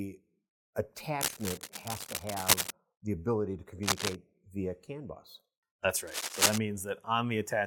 attachment has to have the ability to communicate via CAN bus. That's right. So that means that on the attachment,